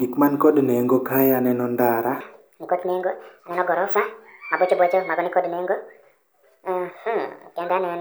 Gik man kod nengo kae aneno ndara, nikod nengo, aneno gorofa mabocho bocho mago nikod nengo, eh kendo aneno